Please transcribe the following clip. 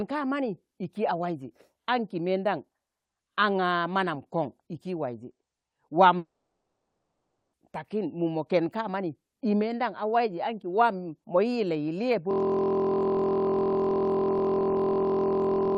ka'mani iki a waizi anki mendaṇ aṇga manam koṇ iki waizi waamonjaanam takin, mu mo ken ka mani i meendan a waiji anki waa mo yi- yile yi liye Pọ